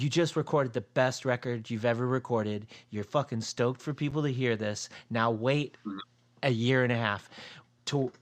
you just recorded the best record you've ever recorded. You're fucking stoked for people to hear this. Now wait mm-hmm. a year and a half. To,